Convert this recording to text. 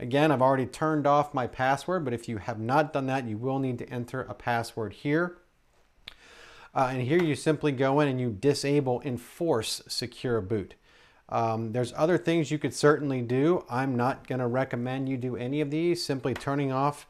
Again, I've already turned off my password, but if you have not done that, you will need to enter a password here. Uh, and here you simply go in and you disable Enforce Secure Boot. Um, there's other things you could certainly do. I'm not going to recommend you do any of these. Simply turning off